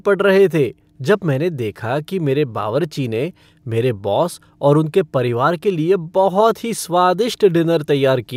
पड़ रहे थे जब मैंने देखा कि मेरे बावर्ची ने मेरे बॉस और उनके परिवार के लिए बहुत ही स्वादिष्ट डिनर तैयार किया